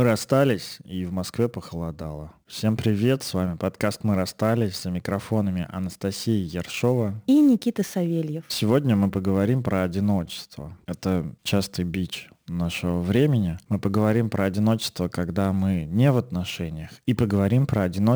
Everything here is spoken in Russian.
расстались, и в Москве похолодало. Всем привет, с вами подкаст «Мы расстались» за микрофонами Анастасии Ершова и Никиты Савельев. Сегодня мы поговорим про одиночество. Это частый бич нашего времени. Мы поговорим про одиночество, когда мы не в отношениях, и поговорим про